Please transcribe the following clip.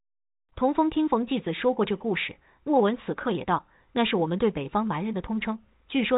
”童风听冯继子说过这故事，莫文此刻也道：“那是我们对北方蛮人的通称。据说